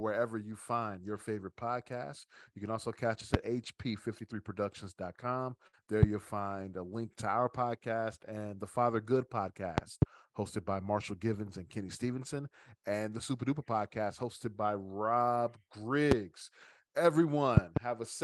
wherever you find your favorite podcast. You can also catch us at hp53productions.com. There you'll find a link to our podcast and the Father Good podcast, hosted by Marshall Givens and Kenny Stevenson, and the Super Duper podcast, hosted by Rob Griggs. Everyone, have a